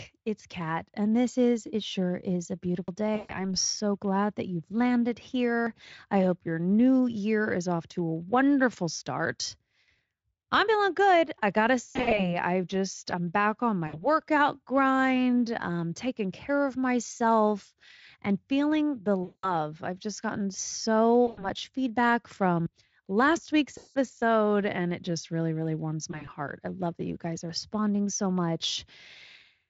It's Catt, and this is It Sure Is a Beautiful Day. I'm so glad that you've landed here. I hope your new year is off to a wonderful start. I'm feeling good. I gotta say, I've just, I'm back on my workout grind, um, taking care of myself and feeling the love. I've just gotten so much feedback from last week's episode, and it just really, really warms my heart. I love that you guys are responding so much.